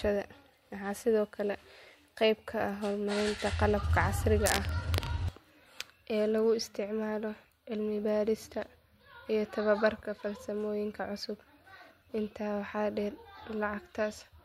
bulshada, waxaa sido kale qeyb ka ah hubinta qalabka casriga ah ee lagu isticmaalo cilmi barista iyo tababarka farsamooyonka cusub, intaas waxaa deer lacagtaas